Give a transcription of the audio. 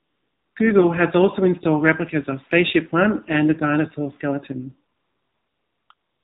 Google has also installed replicas of SpaceShipOne and a dinosaur skeleton.